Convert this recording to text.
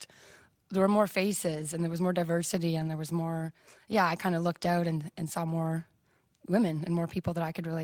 there were more faces and there was more diversity and there was more yeah i kind of looked out and, and saw more women and more people that i could relate